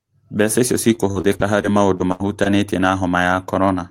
Mbeca icio cukũhũthĩka harĩ maundũ mahutanĩtie na homa ya korona